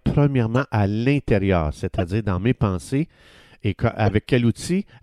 premièrement à l'intérieur, c'est-à-dire dans mes pensées, et avec quel outil?